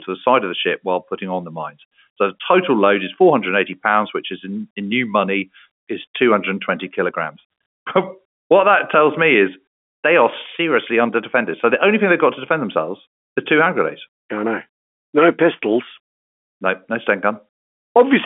to the side of the ship while putting on the mines. So the total load is 480 pounds, which is in, in new money is 220 kilograms. what that tells me is they are seriously under defended. So the only thing they've got to defend themselves is two hand grenades. Yeah, I know. No pistols. No, no stun gun. Obviously,